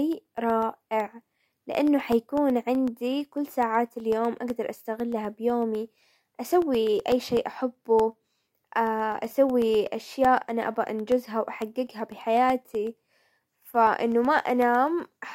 رائع، لانه حيكون عندي كل ساعات اليوم اقدر استغلها بيومي، اسوي اي شيء احبه، اسوي اشياء انا ابغى انجز واحققها بحياتي، فانه ما انام